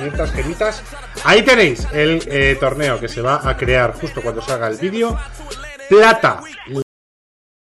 500 gemitas. Ahí tenéis el eh, torneo que se va a crear justo cuando salga el vídeo. Plata, la contraseña